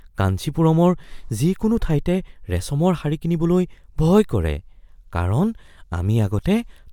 কাঞ্চিপুৰমৰ যিকোনো ঠাইতে ৰেচমৰ শাৰী কিনিবলৈ ভয় কৰে কাৰণ আমি আগতে